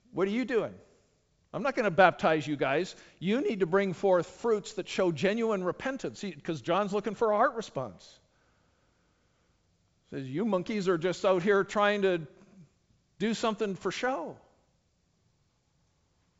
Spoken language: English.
what are you doing? I'm not going to baptize you guys. You need to bring forth fruits that show genuine repentance because John's looking for a heart response. He says, You monkeys are just out here trying to do something for show.